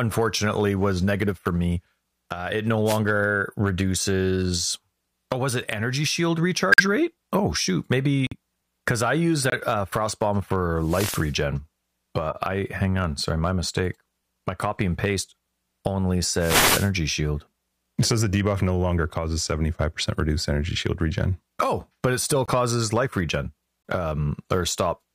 unfortunately, was negative for me. Uh, it no longer reduces. Oh, was it energy shield recharge rate? Oh shoot, maybe because I use that uh, frostbomb for life regen, but I hang on. Sorry, my mistake. My copy and paste only says energy shield. It says the debuff no longer causes 75% reduced energy shield regen. Oh, but it still causes life regen um, or stop